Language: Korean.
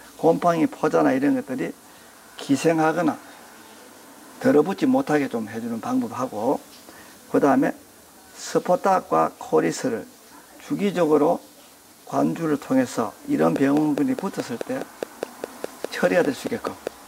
곰팡이 포자나 이런 것들이 기생하거나 들어붙지 못하게 좀 해주는 방법하고 그 다음에 스포닥과 코리스를 주기적으로 관주를 통해서 이런 병원군이 붙었을 때 처리해야 될 수 있게끔